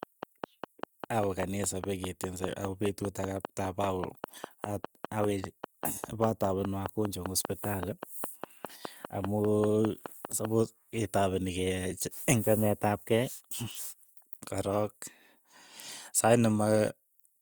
awe kanisa peketepise ako petut ake tap awe mot awe patapen wagonjwa eng' ospitali amu sapos ketapeni kee eng' chamet ap kei, korok sait nema